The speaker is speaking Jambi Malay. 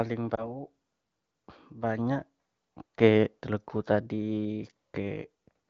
paling bauk banyak, kek telegu tadi kek